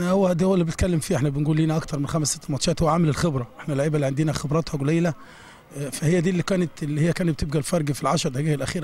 هو ده هو اللي بيتكلم فيه احنا بنقول لينا اكتر من خمس ست ماتشات هو عامل الخبره احنا اللعيبه اللي عندنا خبراتها قليله فهي دي اللي كانت اللي هي كانت بتبقى الفرق في العشر دقائق الاخيره